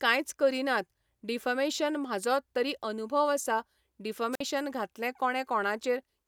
कांयच करीनात डिफेमेशन म्हाजो तरी अनुभव आसा डिफेमेशन घातलें कोणें कोणाचेर,